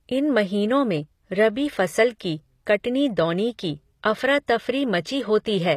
इन महीनों में, रबी फ़सल की, कटनी दौनी की, अफ़रा तफ़री मची होती है